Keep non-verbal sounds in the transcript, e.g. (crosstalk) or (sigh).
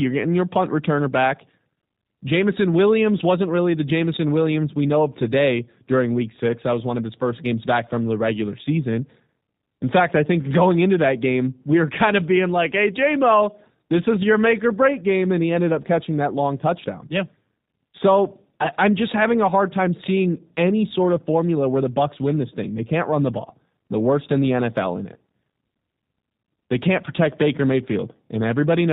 You're getting your punt returner back. Jameson Williams wasn't really the Jameson Williams we know of today during week six. That was one of his first games back from the regular season. In fact, I think going into that game, we were (laughs) kind of being like, hey, Jamo, this is your make or break game. And he ended up catching that long touchdown. Yeah. So I- am just having a hard time seeing any sort of formula where the Bucs win this thing. They can't run the ball. The worst in the NFL in it. They can't protect Baker Mayfield. And everybody